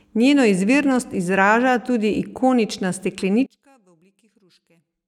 Njeno izvirnost odraža tudi ikonična steklenička v obliki hruške.